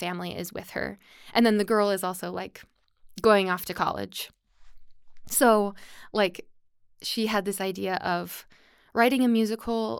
family is with her, and then the girl is also like going off to college. So, like, she had this idea of writing a musical